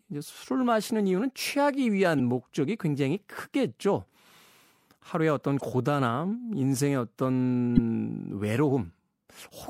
이제 술을 마시는 이유는 취하기 위한 목적이 굉장히 크겠죠. 하루의 어떤 고단함, 인생의 어떤 외로움,